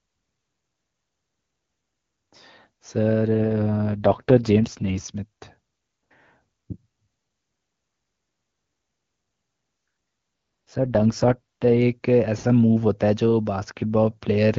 sir doctor James Naismith sir dunk shot एक ऐसा move होता है जो बास्केटबॉल प्लेयर